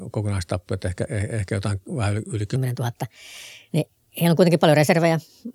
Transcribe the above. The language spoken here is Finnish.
kokonaistappiot, ehkä, eh, ehkä jotain vähän yli 10 000, niin heillä on kuitenkin paljon reservejä.